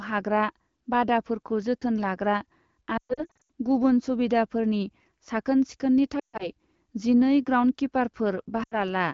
हाग्रा, बादाफोरखौ जोथोन लाग्रा आरो गुबुन सुबिदाफोरनि साखोन सिखोननि थाखाय जिनै ग्राउन्डकिपारफोर बाह्रा ला।